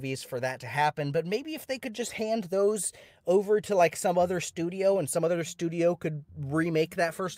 movies for that to happen. But maybe if they could just hand those over to like some other studio and some other studio could remake that first